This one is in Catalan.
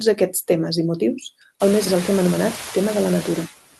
aquests temes i motius, el més és el que hem anomenat tema de la natura.